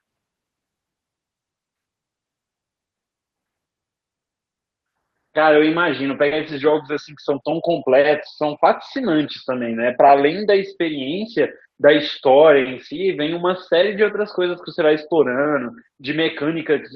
Cara, eu imagino, pegar esses jogos assim que são tão completos, são fascinantes também, né? Para além da experiência, da história em si, vem uma série de outras coisas que você vai explorando, de mecânicas,